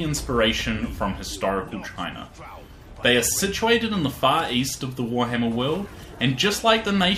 inspiration from historical China. They are situated in the far east of the Warhammer world, and just like the